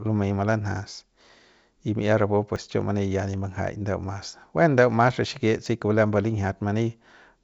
lumey mani malanjas y mi'ia rapu pues chu mani ya nip mbanjaik ndeu mas buen ndeu mas re xikit si lembe linjiat many